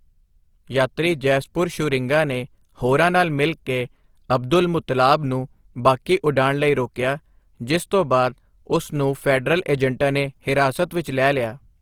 ਯਾਤਰੀ Jasper Schuringa ਨੇ ਹੋਰਾਂ ਨਾਲ ਮਿਲ ਕੇ ਅਬਦੁਲਮੁਤੱਲਾਬ ਨੂੰ ਬਾਕੀ ਉਡਾਣ ਲਈ ਰੋਕਿਆ, ਜਿਸ ਤੋਂ ਬਾਅਦ ਉਸ ਨੂੰ ਫੈਡਰਲ ਏਜੰਟਾਂ ਨੇ ਹਿਰਾਸਤ ਵਿੱਚ ਲੈ ਲਿਆ।